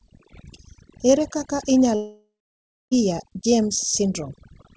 Ere kaka inyalo Swyer James syndrome?